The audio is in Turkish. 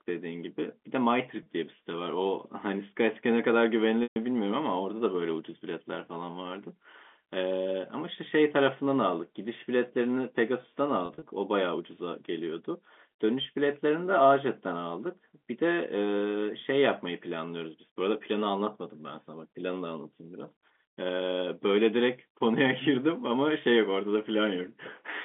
dediğin gibi. Bir de MyTrip diye bir site var. O hani Skyscanner kadar güvenilir mi bilmiyorum ama orada da böyle ucuz biletler falan vardı. Eee, ama işte şey tarafından aldık. Gidiş biletlerini Pegasus'tan aldık. O bayağı ucuza geliyordu. Dönüş biletlerini de AJet'ten aldık. Bir de e, şey yapmayı planlıyoruz biz. Bu arada planı anlatmadım ben sana. Bak planı da anlatayım biraz. E, böyle direkt konuya girdim ama şey yok ortada plan yok.